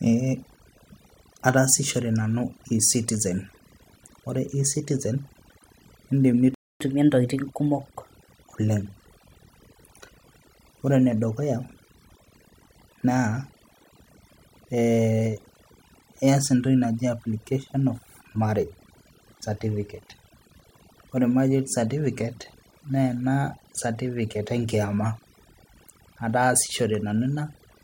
Eeh ataasishore nanu e citizen ore e citizen indim nitumie intokiting kumok oleng ore enedukuya naa eh iyas entoki naji application of marriage certificate ore marriage certificate naa ena certificate enkiyama ataasishore nanu ina